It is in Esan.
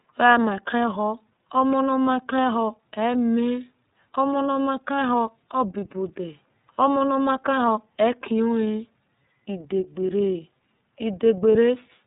wemakiu omonirnkihu ami omonirnkihu obibodia omonivnkinu ehien idagera